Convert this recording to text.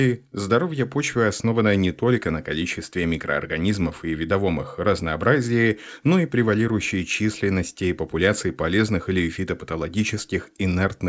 здоровье почвы основано не только на количестве микроорганизмов и видовом их разнообразии, но и превалирующей численности и популяции полезных или фитопатологических инертных